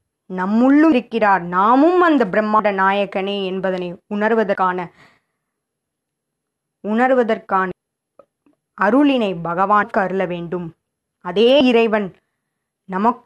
நம்முள்ளும் இருக்கிறார் நாமும் அந்த பிரம்மாண்ட நாயகனே என்பதனை உணர்வதற்கான உணர்வதற்கான அருளினை பகவான் நமக்கு அருள வேண்டும் அதே இறைவன் நமக்குள்ளும்